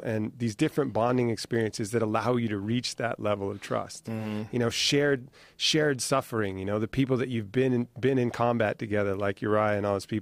and these different bonding experiences that allow you to reach that level of trust. Mm-hmm. You know, shared shared suffering. You know, the people that you've been in, been in combat together, like Uriah and all those people,